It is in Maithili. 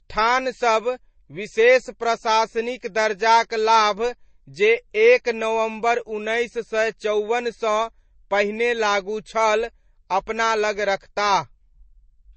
प्रतिष्ठानसब विशेष प्रशासनिक दर्जाक लाभ जे एक नवम्बर उन्नैस सय चौवनसँ पहिने लागू छल, अपना लग रखताह।